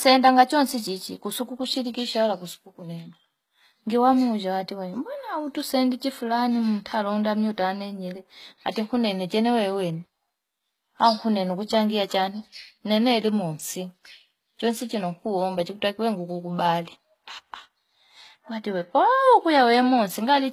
asenda ngachonsi chichi kuhusu kushilikisha wala kusiko kunena ngiwamusho wati wane mbona hutusendi chifulani mtalonda achi kunene, chenwene anikuchangiachanu nenelimonse chonsi chinokuomba chitakiwe kukubali ah mmatiwe kooo ulya monsi ngali